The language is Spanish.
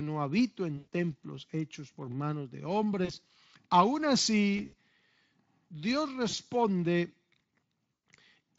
no habito en templos hechos por manos de hombres Aún así, Dios responde